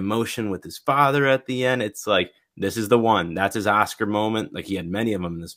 emotion with his father at the end. It's like this is the one. That's his Oscar moment. Like he had many of them in this